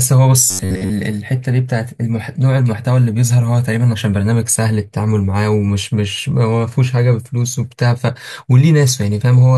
بس هو بص ال ال الحتة دي بتاعت المح... نوع المحتوى اللي بيظهر هو تقريبا عشان برنامج سهل التعامل معاه ومش مش هو ما فيهوش حاجة بفلوس وبتاع ف وليه ناس يعني فاهم هو